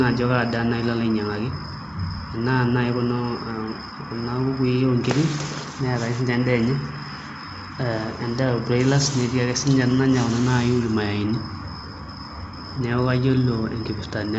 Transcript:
naai ajo kaa daa alo ainyiang'aki enaa Kuna kukui oonkiri neeta sininye endaa enye, endaa obroilers, netii ake sininye enanya naai Kuna ormayeini, neeku aata